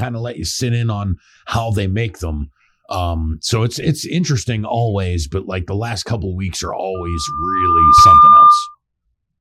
kind of let you sit in on how they make them. Um, so it's it's interesting always, but like the last couple weeks are always really something else.